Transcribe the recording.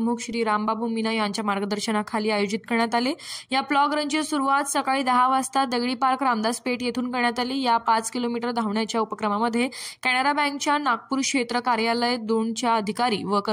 प्रमुख श्री रामबाबू मीना यांच्या मार्गदर्शनाखाली आयोजित करण्यात आले या प्लॉग रनची सुरुवात सकाळी दहा वाजता दगडी पार्क रामदास पेठ येथून करण्यात आली या पाच किलोमीटर धावण्याच्या उपक्रमामध्ये कॅनरा बँकच्या नागपूर क्षेत्र कार्यालय दोनच्या अधिकारी व